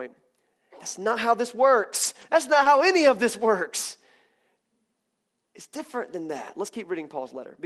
That's not how this works. That's not how any of this works. It's different than that. Let's keep reading Paul's letter